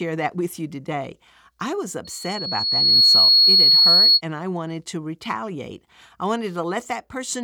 share that with you today. I was upset about that insult. It had hurt, and I wanted to retaliate. I wanted to let that person